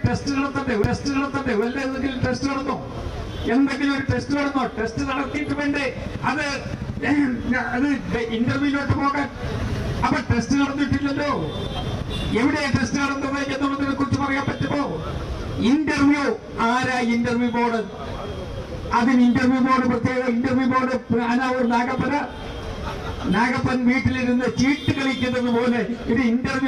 test നടത്തട്ടെ വല്ല ഏതെങ്കിലും test നടത്തോ എന്തെങ്കിലും ഒരു ടെസ്റ്റ് നടന്നോ ടെസ്റ്റ് നടത്തിയിട്ട് വേണ്ടേ അത് അത് ഇന്റർവ്യൂവിലോട്ട് പോകാൻ അപ്പൊ ടെസ്റ്റ് നടന്നിട്ടില്ലല്ലോ എവിടെ ടെസ്റ്റ് നടന്നത് എന്നുള്ളതിനെ കുറിച്ച് പറയാൻ പറ്റുമോ ഇന്റർവ്യൂ ആരാ ഇന്റർവ്യൂ ബോർഡ് അതിന് ഇന്റർവ്യൂ ബോർഡ് പ്രത്യേക ഇന്റർവ്യൂ ബോർഡ് അനാവൂർ നാഗപ്പന നാഗപ്പൻ വീട്ടിലിരുന്ന് ചീട്ട് കളിക്കുന്നത് പോലെ ഇത് ഇന്റർവ്യൂ